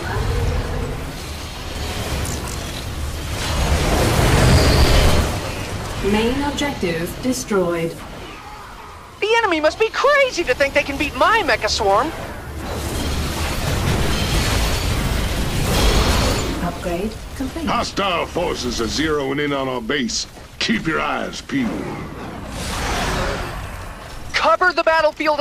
Main objective destroyed. The enemy must be crazy to think they can beat my Mecha Swarm. Upgrade complete. Hostile forces are zeroing in on our base. Keep your eyes peeled. Cover the battlefield